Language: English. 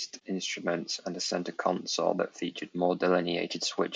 instruments and a centre console that featured more delineated